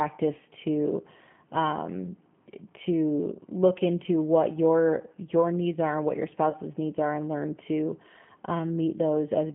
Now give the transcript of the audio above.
practice to um, to look into what your your needs are and what your spouse's needs are and learn to um, meet those as